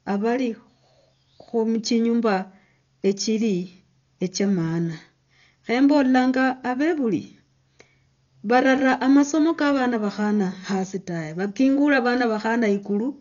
vali muchinyumba echili, oha maana. Kho embolanga avevuli, varara amasomo ka avana vakhana hasi tawe, vakingulo vana vakhana ikulu